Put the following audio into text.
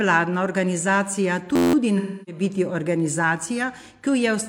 Nevladna organizacija tudi biti organizacija, ki jo je